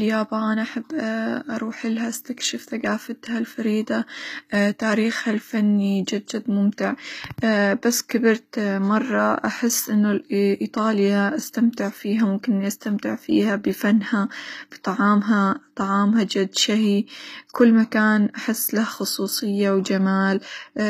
اليابان أحب أروح لها استكشف ثقافتها الفريدة، تاريخها الفني جد جد ممتع ، بس كبرت مرة أحس إنه ايطاليا أستمتع فيها ممكن إني أستمتع فيها بفنها، بطعامها، طعامها جد شهي، كل مكان أحس له خصوصية، وجمال